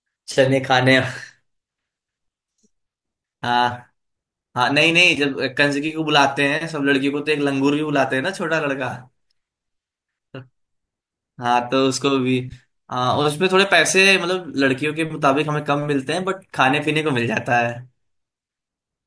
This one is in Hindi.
चने खाने हाँ हाँ नहीं नहीं जब कंजकी को बुलाते हैं सब लड़कियों को तो एक लंगूर भी बुलाते हैं ना छोटा लड़का हाँ तो उसको भी हाँ और उसमें थोड़े पैसे मतलब लड़कियों के मुताबिक हमें कम मिलते हैं बट खाने पीने को मिल जाता है